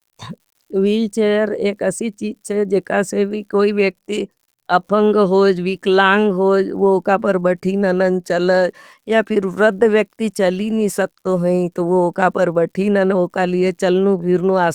वील्चेर एक असी चीज़ है, जेकासे भी कोई व्यक्ति अफंग होज। विकलांग होज, वो उका पर बठी न न चल या फिर व्रद व्यक्ति चली नी सकतो हैं। तो वो उका पर बठी न न उका लिए चलनु फिरनु